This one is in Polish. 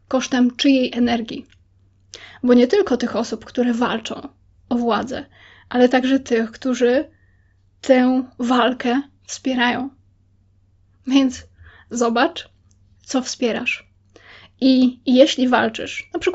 Kosztem czyjej energii? Bo nie tylko tych osób, które walczą o władzę, ale także tych, którzy tę walkę wspierają. Więc zobacz, co wspierasz. I, jeśli walczysz, na przykład